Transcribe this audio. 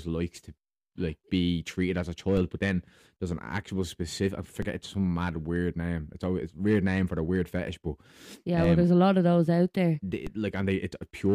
likes to like be treated as a child. But then there's an actual specific. I forget it's some mad weird name. It's always it's weird name for the weird fetish, but yeah, um, well, there's a lot of those out there. They, like, and they it's purely